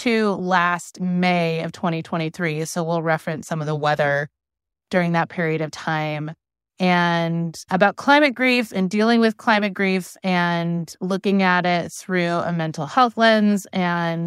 to last May of 2023. So we'll reference some of the weather during that period of time and about climate grief and dealing with climate grief and looking at it through a mental health lens and